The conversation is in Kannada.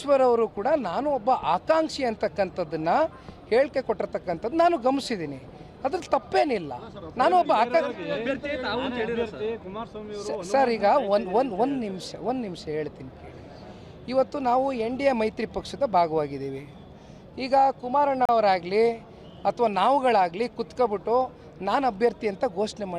ಅವರು ಕೂಡ ನಾನು ಒಬ್ಬ ಆಕಾಂಕ್ಷಿ ಅಂತಕ್ಕಂಥದ್ದನ್ನ ಹೇಳಿಕೆ ಕೊಟ್ಟಿರ್ತಕ್ಕಂಥದ್ದು ನಾನು ಗಮನಿಸಿದ್ದೀನಿ ಅದ್ರ ತಪ್ಪೇನಿಲ್ಲ ನಾನು ಒಬ್ಬ ಸರ್ ಈಗ ಒಂದ್ ಒಂದ್ ಒಂದು ನಿಮಿಷ ಒಂದ್ ನಿಮಿಷ ಹೇಳ್ತೀನಿ ಇವತ್ತು ನಾವು ಎನ್ ಡಿ ಎ ಮೈತ್ರಿ ಪಕ್ಷದ ಭಾಗವಾಗಿದ್ದೀವಿ ಈಗ ಕುಮಾರಣ್ಣವರಾಗಲಿ ಅಥವಾ ನಾವುಗಳಾಗಲಿ ಕುತ್ಕೊಬಿಟ್ಟು ನಾನು ಅಭ್ಯರ್ಥಿ ಅಂತ ಘೋಷಣೆ